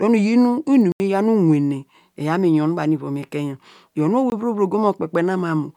dor nu iyin inum iyaw nu owenem iyaw mi yun baw nu i on owei ogo mo kpekpena mam mu